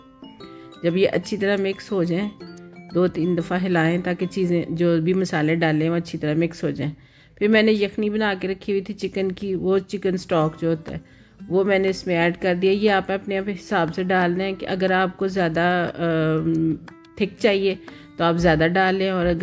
जब ये अच्छी तरह मिक्स हो जाए दो तीन दफ़ा हिलाएं ताकि चीज़ें जो भी मसाले डालें वो अच्छी तरह मिक्स हो जाएं फिर मैंने यखनी बना के रखी हुई थी चिकन की वो चिकन स्टॉक जो होता है वो मैंने इसमें ऐड कर दिया ये आप अपने आप हिसाब से डाल दें कि अगर आपको ज़्यादा थिक चाहिए तो आप ज़्यादा डालें और अगर